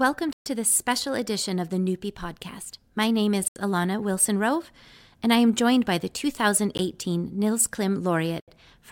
Welcome to this special edition of the NUPI podcast. My name is Elana Wilson Rowe, and I am joined by the 2018 Nils Klim laureate,